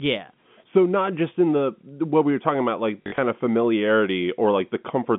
Yeah. So not just in the what we were talking about, like the kind of familiarity or like the comforts